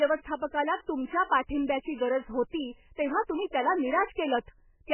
व्यवस्थापकाला तुमच्या पाठिंब्याची गरज होती तेव्हा तुम्ही त्याला निराश केलंत,